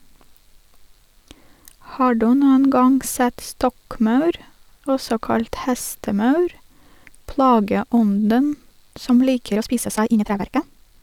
Har du noen gang sett stokkmaur, også kalt hestemaur, plageånden som liker å spise seg inn i treverket?